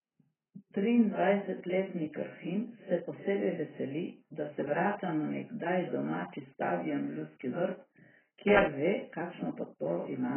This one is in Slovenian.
Triindvajsetletni Krhin se posebej veseli, da se vrača na nekdaj domači stadion v Ljudski vrt, kjer ve, kakšno podporo ima